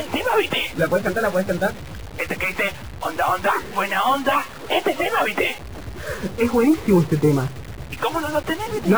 El ¿viste? ¿La puedes cantar? ¿La puedes cantar? Este que dice, onda, onda, buena onda, este tema, ¿viste? Es buenísimo este tema. ¿Y cómo no lo tenés, viste? No,